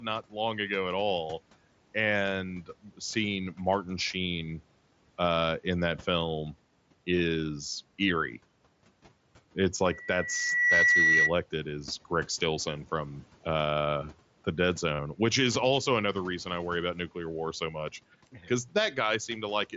not long ago at all and seeing martin sheen uh, in that film is eerie it's like that's that's who we elected is greg stillson from uh, the dead zone, which is also another reason I worry about nuclear war so much because that guy seemed to like